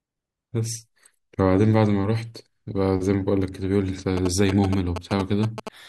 بس فبعدين بعد ما رحت بقى زي ما بقول لك كده بيقول لي انت ازاي مهمل وبتاع وكده